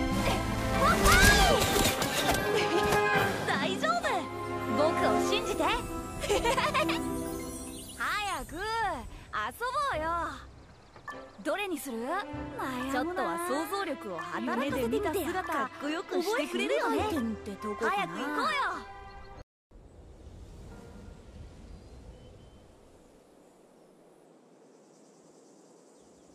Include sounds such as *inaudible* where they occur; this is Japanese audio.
大丈夫僕を信じて *laughs* 早く遊ぼうよどれにするちょっとは想像力を働かせてみてよかっこよくしてくれるよね早く行こうよ